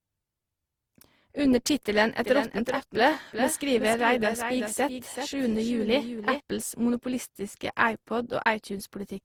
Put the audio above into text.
Under tittelen "Et råttent eple" beskriver Reidar Spigseth 7. juli Apples monopolistiske iPod- og iTunes-politikk.